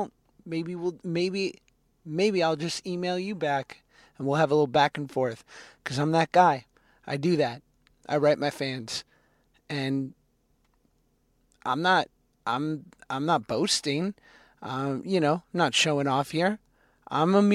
Maybe we'll, maybe, maybe I'll just email you back and we'll have a little back and forth because I'm that guy. I do that. I write my fans and I'm not, I'm, I'm not boasting. Um, you know, not showing off here. I'm a